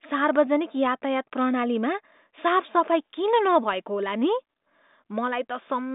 सार्वजनिक यातायात प्रणालीमा साफसफाइ किन नभएको होला नि? मलाई त